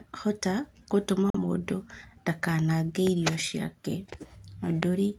nĩrahota gũteithia mũndũ ndakanange irio ciake na ũndũ ũrĩa